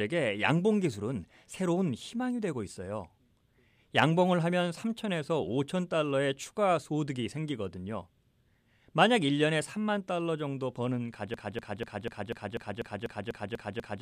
양봉 기술은 새로운 희망이 되고 있어요. 양봉을 하면 3천에서 5천 달러의 추가 소득이 생기거든요. 만약 1년에 3만 달러 정도 버는 가정이라면